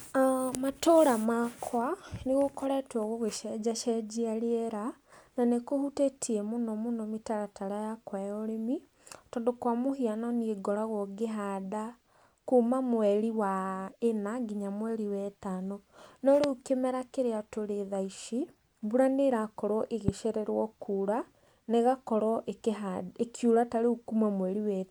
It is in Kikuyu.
Matũũra makwa nĩ gũkoretwo gũgĩcenjacenjia rĩera, na nĩ kũhutĩtie mũno mũno mĩtaratara yakwa ya ũrĩmi, tondũ kwa mũhiano niĩ ngoragwo ngĩhanda kuuma mweri wa ĩna, nginya mweri wa ĩtano, no rĩu kĩmera kĩrĩa tũrĩ thaa ici, mbura nĩ ĩrakorwo ĩgĩcererwo kuura na ĩgakorwo ĩkĩha ĩkiura ta rĩu kuuma mweri